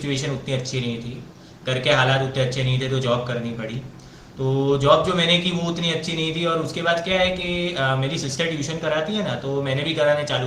situation उतनी अच्छी नहीं थी घर के हालात उतने अच्छे नहीं थे तो जॉब करनी पड़ी तो जॉब जो मैंने की वो उतनी अच्छी नहीं थी और उसके बाद क्या है कि अ, मेरी सिस्टर ट्यूशन कराती है ना तो मैंने भी कराने चालू